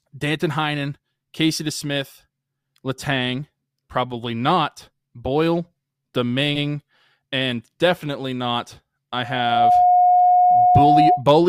Danton Heinen, Casey DeSmith, Letang. Probably not Boyle, Domingue, and definitely not. I have Bully,